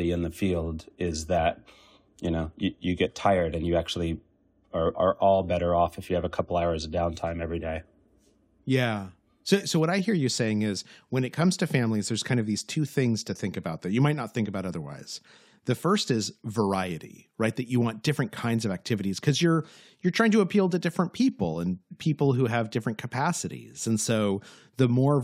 in the field is that, you know, you, you get tired and you actually are, are all better off if you have a couple hours of downtime every day. Yeah. So, so what I hear you saying is when it comes to families, there's kind of these two things to think about that you might not think about otherwise. The first is variety, right? That you want different kinds of activities because you're you're trying to appeal to different people and people who have different capacities. And so the more